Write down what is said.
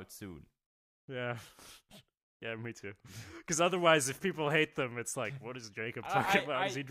soon. Yeah, yeah, me too. Because otherwise, if people hate them, it's like, what is Jacob talking I, about? I, is he